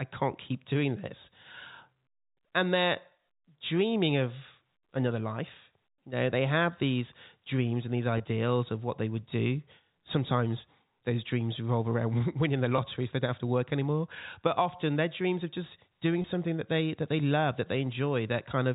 I can't keep doing this. And they're dreaming of another life. You know, they have these dreams and these ideals of what they would do. Sometimes those dreams revolve around winning the lottery so they don't have to work anymore. But often their dreams of just doing something that they that they love, that they enjoy, that kind of